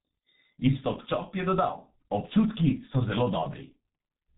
Iztok Čop je dodal: "Občutki so zelo dobri.